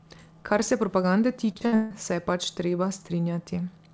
Kar se propagande tiče, se je pač treba strinjati.